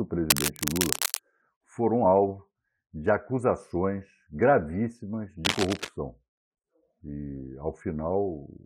o presidente Lula, foram alvo de acusações gravíssimas de corrupção. E, ao final,